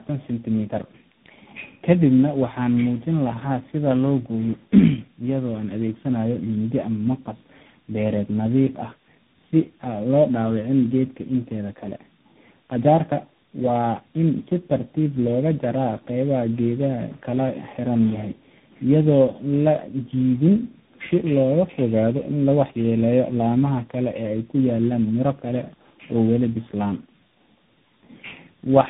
centimeter. Kadibna waxaan muujin lahaa sida loo gooyo: iyadoo la adeegsanayo mindi ama maqas beereed nadiif ah, si aan loo dhaawicin geedka inteeda kale. Qajaarka waa in si tartiib ah looga jaraa qaybta uu geedka kaga xiran yahay, iyadoo aan la jiidin si looga fogaado in la waxyeelleeyo laamaha kale ee ay ku yaallaan miro kale oo weli bislaanaya. Waxaan